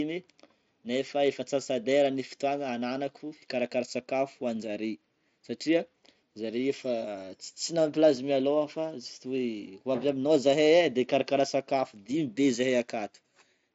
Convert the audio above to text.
nefa efa antsasa-dera ny fotoagna ananako hikarakara sakafo ho an'jare satria zare efa ts- tsy nampilaza mialoha fa juste hoe ho avy aminao zahay e de karakarao sakafo dimy be zahay akato.